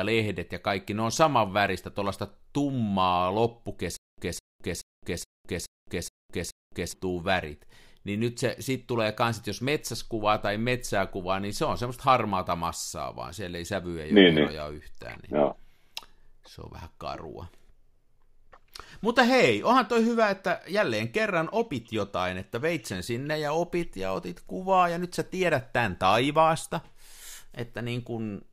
lehdet ja kaikki, ne on saman väristä, tuollaista tummaa loppukesän muuttuu värit. Niin nyt se sit tulee kans, että jos metsäs kuvaa tai metsää kuvaa, niin se on semmoista harmaata massaa vaan, siellä ei sävyjä niin, niin. yhtään. Niin Joo. Se on vähän karua. Mutta hei, onhan toi hyvä, että jälleen kerran opit jotain, että veit sen sinne ja opit ja otit kuvaa ja nyt sä tiedät tämän taivaasta, että niin kun,